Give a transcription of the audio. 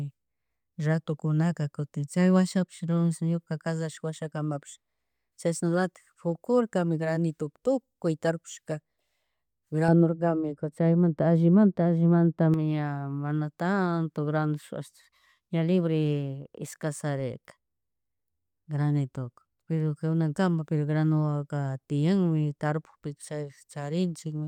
rato kunana. Kuti chay wasahapish lomismo ñuka casara washamkamapish chashnalatik pukurkami granito. Tukuy tarpushka granorkami, kutin chaymanta allimanta, allimanta mi ña mana tanto granush ashtash ña libre escasarerca. Granituka pero kunankama pero granuwawaka tiyanmi, tarpukpi chay, charichikmi,